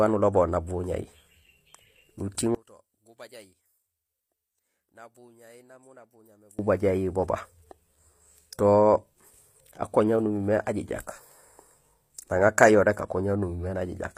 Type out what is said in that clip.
waan ulobol nabuñahi. Nutiŋul to gubajahi nabuñahil nang miin nabuñamé gubajahil baba, to akoña haan numimé najajaak, nang akanyo rék akoña haan umirmé najajaak.